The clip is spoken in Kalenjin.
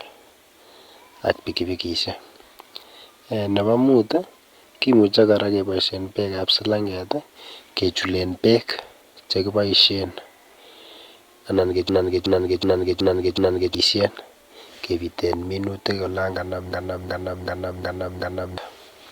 ak bikibikishek, eeh nebo mut i kimuje kora keboishen beek ab silang'et kechulen beek chekiboishen anan kechulen sikepitishen kebiten minutik olon kanam